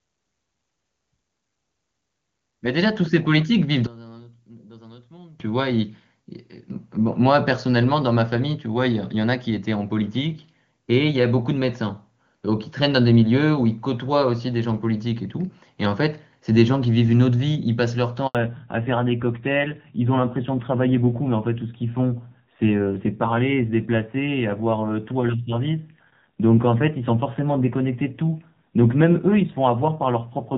Mais déjà, tous ces politiques vivent dans un autre, dans un autre monde, tu vois. ils- ils- bon, moi, personnellement, dans ma famille, tu vois, il y, il y en a qui étaient en politique et il y a beaucoup de médecins. Donc, ils traînent dans des milieux où ils côtoient aussi des gens politiques et tout. Et en fait, c'est des gens qui vivent une autre vie. Ils passent leur temps à, à faire des cocktails. Ils ont l'impression de travailler beaucoup, mais en fait, tout ce qu'ils font, c'est euh, c'est parler, se déplacer et avoir euh, tout à leur service. Donc, en fait, ils sont forcément déconnectés de tout. Donc, même eux, ils se font avoir par leurs propres